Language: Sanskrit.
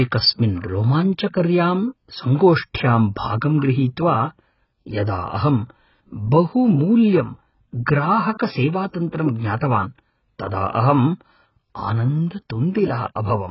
एकस्मिन् रोमाञ्चकर्यां संगोष्ठ्यां भागं गृहीत्वा, यदा अहं बहुमूल्यं ग्राहकसेवातन्त्रं ज्ञातवान् तदा अहं आनन्दतुन्दिलः अभवम्।